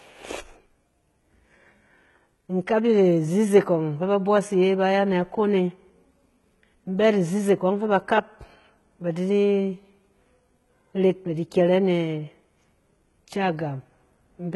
in kap yit izizɛk ɔng fɛ ba ya na akon e. in bɛ yit izizɛk ɔng fɛ ba kap, ba di di ret ba di kyɛrɛ ni cagam, in